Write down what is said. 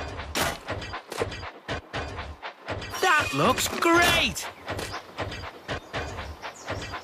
That looks great!